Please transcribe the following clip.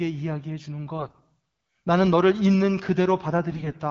이야기해 주는 것. 나는 너를 있는 그대로 받아들이겠다.